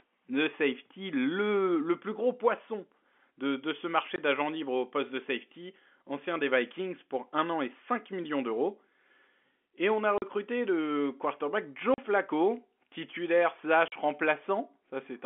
le safety, le, le plus gros poisson de, de ce marché d'agents libres au poste de safety ancien des Vikings, pour 1 an et 5 millions d'euros. Et on a recruté le quarterback Joe Flacco, titulaire slash remplaçant. Ça, c'est